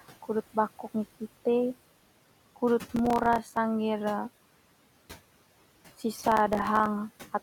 kudut bakok ngis dite, kudut mora's sangge'r sisa de hang ata